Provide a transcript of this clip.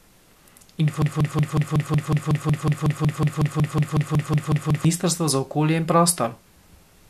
Informativni ministrstvo za okolje in prostor.